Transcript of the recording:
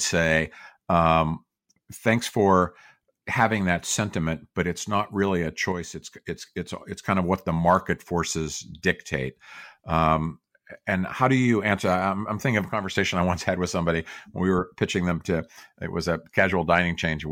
say, um, thanks for having that sentiment, but it's not really a choice. It's, it's, it's, it's kind of what the market forces dictate. Um, and how do you answer? I'm, I'm, thinking of a conversation I once had with somebody. We were pitching them to, it was a casual dining change. We